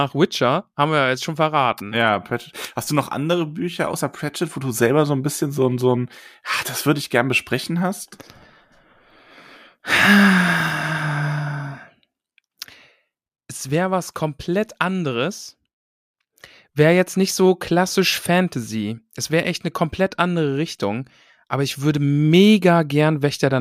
nach Witcher, haben wir ja jetzt schon verraten. Ja, Pratchett. Hast du noch andere Bücher außer Pratchett, wo du selber so ein bisschen so, so ein, ach, das würde ich gern besprechen hast? Es wäre was komplett anderes. Wäre jetzt nicht so klassisch Fantasy. Es wäre echt eine komplett andere Richtung aber ich würde mega gern Wächter der